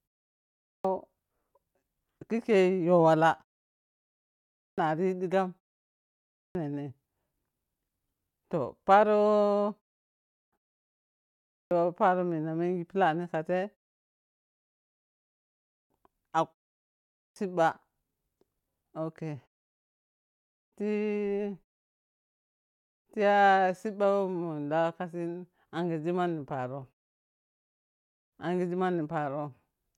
kekei you walla nariyi ɗigam nenei, toh paro you para mina menji palani ka fai kau siba ok! Ti-fiya soɓa wo mun lau ka sin anghiye mani parom anshes mani parom.